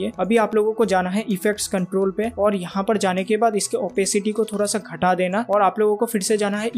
अभी आप लोगों को जाना है इफेक्ट कंट्रोल पे और यहाँ पर जाने के बाद इसके ओपेसिटी को थोड़ा सा घटा देना और आप लोगों को फिर से जाना है